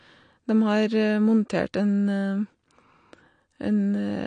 Dem har montert en en